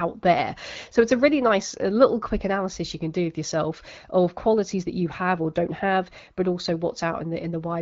out there. So it's a really nice a little quick analysis you can do of yourself of qualities that you have or don't have, but also what's out in the in the wider